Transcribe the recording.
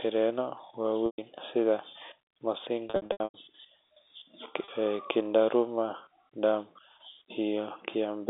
xireeno waaweyn sida Masinga Dam, Kindaruma Dam, iyo Kiambere